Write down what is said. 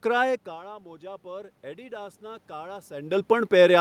છોકરાએ કાળા મોજા પર એડિડાસનાં કાળાં સેન્ડલ પણ પહેર્યાં